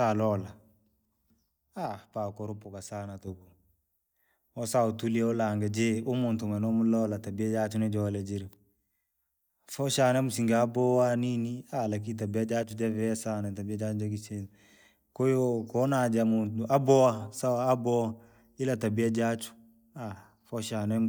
usalola, pakurupuka sana tuku, osa utuliolange jii umuntu mulumulola tabia jachwe nojole jiri. Foshana msinga yaboa yaanini lakini tabia jachwe javia sana tabia janjevisinga, kwahiyo kona jamuntu aboa saa aboa ila tabia jachwe. foshana ni